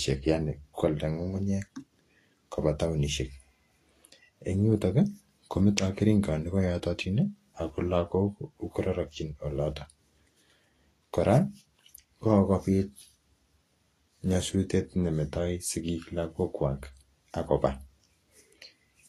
yaani, koalda ngungunyek kobo taonishek. Eng yutok, kometoi keringonik ko yototin, ako lagok kororokchin olotok. Kora, kokobit nyasutiet ne metoi sigik lagokwak akoba